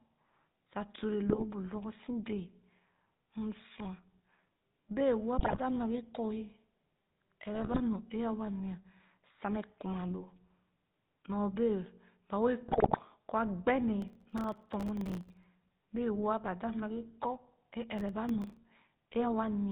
sa ture loo bu lorgor su dɛɛ m sua bee ue ba dap naghe mɛ kɔ eh ɛrɛ ba nu ee a wa nya sa mɛ kunn a loo nyɔ bee ba wɛɛ kɔ a gbènee naa tɔn nee bee-wo ba dap naghe kɔ ee ɛrɛ ba nu ee a wa